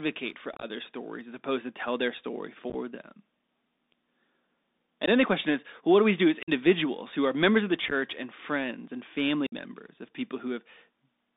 advocate for other stories, as opposed to tell their story for them. And then the question is well, what do we do as individuals who are members of the church and friends and family members of people who have